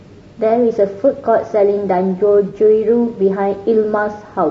there is a food court selling Dangojiru behind Ilma's